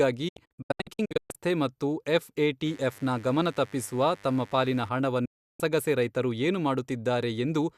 ಹೀಗಾಗಿ, ಬ್ಯಾಂಕಿಂಗ್ ವ್ಯವಸ್ಥೆ ಮತ್ತು ಎಫ್ಎಟಿಎಫ್ನ ಗಮನ ತಪ್ಪಿಸುವ ತಮ್ಮ ಪಾಲಿನ ಹಣವನ್ನು ಗಸಗಸೆ ರೈತರು ಏನು ಮಾಡುತ್ತಿದ್ದಾರೆ ಎಂದು